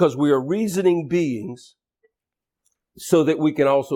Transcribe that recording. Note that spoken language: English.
we are reasoning beings so that we can also